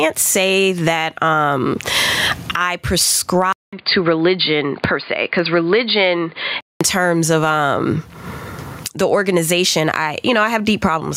say that um, I prescribe to religion per se because religion in terms of um, the organization I you know I have deep problems